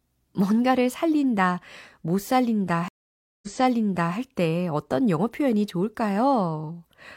뭔가를 살린다, 못 살린다 할 때 어떤 영어 표현이 좋을까요?